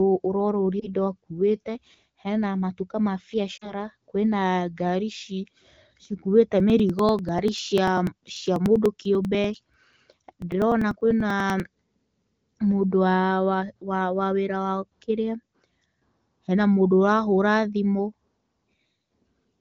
ũrorũria indo akuĩte, hena matuka ma biacara, kwĩna ngari cikuĩte mĩrigo, ngari cia cia mũndũ kĩũmbe, ndĩrona kwĩnaa mũndũ wa wa wa wĩra wa kĩrĩa, hena mũndũ ũrahũra thimũ. Pause